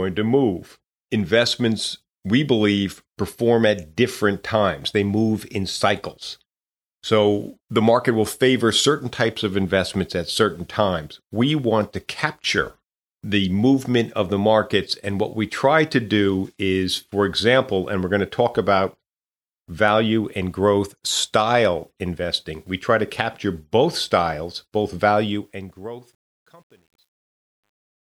to move. Investments, we believe, perform at different times, they move in cycles. So the market will favor certain types of investments at certain times. We want to capture the movement of the markets. And what we try to do is, for example, and we're going to talk about value and growth style investing. We try to capture both styles, both value and growth companies. There, we try